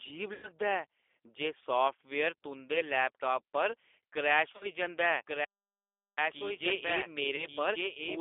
अजीब लगदा ऐ जे साफ्टवेयर तुंʼदे लैपटाप पर क्रैश होई जंदा ऐ की जे एह् मेरे पर पूरी चाल्ली